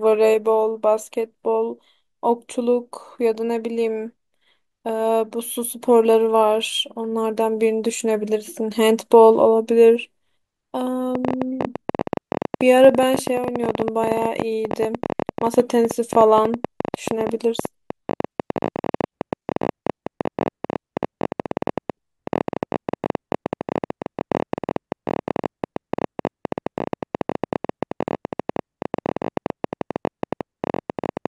voleybol, basketbol, okçuluk ya da ne bileyim ee, bu su sporları var. Onlardan birini düşünebilirsin. Handball olabilir. Am, bir ara ben şey oynuyordum. Bayağı iyiydim. Masa tenisi falan düşünebilirsin.